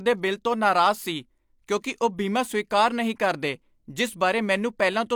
ਦੇ ਬਿੱਲ ਤੋਂ ਨਾਰਾਜ਼ ਸੀ ਕਿਉਂਕਿ ਉਹ ਬੀਮਾ ਸਵੀਕਾਰ ਨਹੀਂ ਕਰਦੇ ਜਿਸ ਬਾਰੇ ਮੈਨੂੰ ਪਹਿਲਾਂ ਤੋਂ